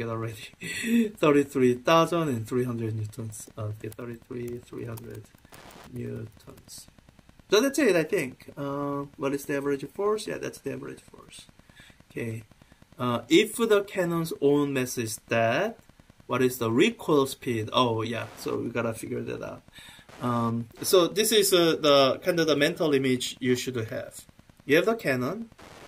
already? 33,300 newtons. Okay, three hundred newtons. So that's it, I think. Uh, what is the average force? Yeah, that's the average force. Okay. Uh, if the cannon's own mass is that, what is the recoil speed? Oh, yeah. So we gotta figure that out. Um, so this is uh, the kind of the mental image you should have. You have the cannon,